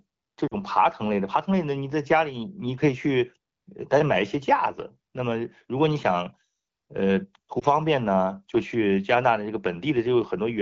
这种爬藤类的爬藤类的，你在家里你可以去呃大家买一些架子。那么如果你想呃，图方便呢，就去加拿大的这个本地的就有很多